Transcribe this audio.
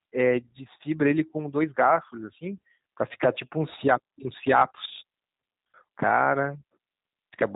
é, desfibra ele com dois garfos, assim, pra ficar tipo uns, fia, uns fiapos. Cara, fica